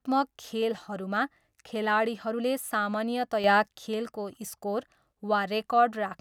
खेलहरूमा, खेलाडीहरूले सामान्यतया खेलको स्कोर वा रेकर्ड